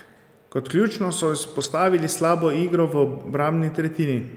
Kot ključno so izpostavili slabo igro v obrambni tretjini.